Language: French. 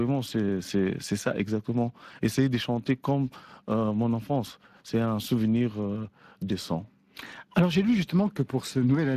vraiment, c'est ça exactement. Essayer de chanter comme euh, mon enfance. C'est un souvenir de sang. Alors j'ai lu justement que pour ce nouvel